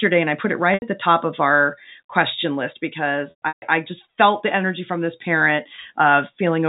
and I put it right at the top of our question list because I, I just felt the energy from this parent of feeling